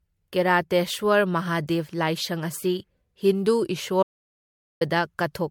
ꯀꯤꯔꯥꯇꯦꯁꯋꯔ ꯃꯍꯥꯗꯦꯕ ꯂꯥꯏꯁꯪ ꯑꯁꯤ ꯍꯤꯟꯗꯨ ꯏꯁꯣꯔ ꯁꯤꯕꯥꯗ